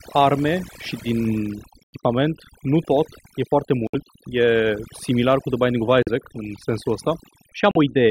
arme și din echipament, nu tot, e foarte mult, e similar cu The Binding of Isaac în sensul ăsta, și am o idee